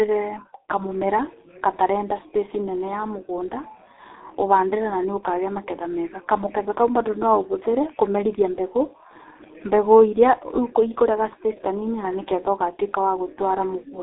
kamũmera gatarenda space nene ya mũgũnda, ũhandĩre na nĩũkagĩa magetha mega. Kamũkebe kau mbando ũbothĩre kũmerithia mbegũ, mbegũ irĩa ikũrĩa ga space kanini na nĩgetha ũgatuĩka wagũtwara mũgũnda,